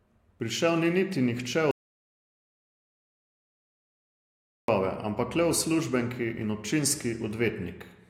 Prišel ni niti nihče uprave, ampak le uslužbenki in občinski odvetnik.